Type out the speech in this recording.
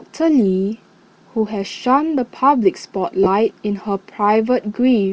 doctor lee who has shunned the public spotlight in her private grief